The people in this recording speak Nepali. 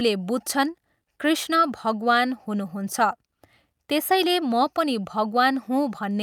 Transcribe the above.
बुझ्छन्, कृष्ण भगवान हुनुहुन्छ, त्यसैले म पनि भगवान हुँ भन्ने